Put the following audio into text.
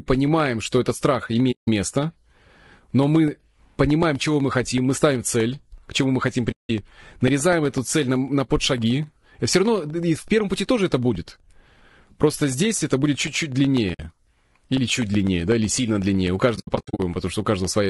понимаем, что этот страх имеет место, но мы понимаем, чего мы хотим, мы ставим цель, к чему мы хотим прийти, нарезаем эту цель на, на подшаги, и все равно и в первом пути тоже это будет. Просто здесь это будет чуть-чуть длиннее. Или чуть длиннее, да, или сильно длиннее. У каждого по-своему, потому что у каждого своя